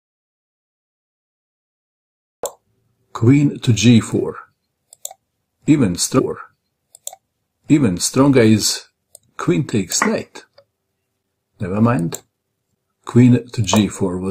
Knight Queen to g4. Even stronger is queen takes knight. Never mind. Queen to g4